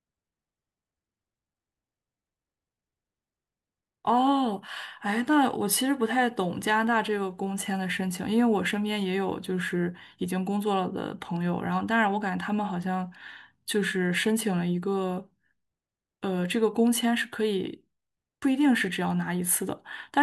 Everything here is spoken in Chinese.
哦，哎，那我其实不太懂加拿大这个工签的申请，因为我身边也有就是已经工作了的朋友，然后当然我感觉他们好像就是申请了一个，呃，这个工签是可以不一定是只要拿一次的，但